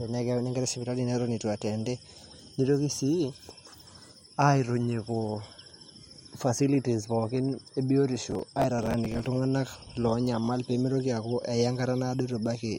tenaa keuni enkerai sipitali, neton itu eatendi. Nitoki sii aitinyiku facilities pookin ebiotisho, aitataaniki iltung'anak lonyamal pemitoki aku aiya enkata naado itu baiki